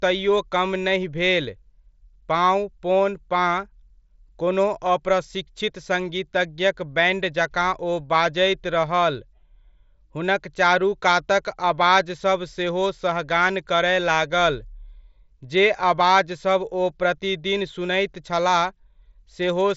तैओ कम नहि भेल। पाउँ! पोंन! पा! कोनो अप्रशिक्षित संगीतज्ञक बैण्ड जकाँ ओ बाजैत रहल। हुनक चारुकातक अबाजसभ सेहो सहगान करय लागल। जे अबाजसभ ओ प्रतिदिन सुनैत छलाह सेहो